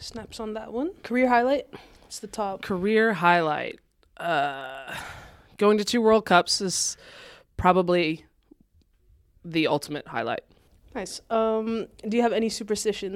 snaps on that one. Career highlight? What's the top? Career highlight. Uh, going to two World Cups is probably the ultimate highlight. Nice. Um, do you have any superstitions?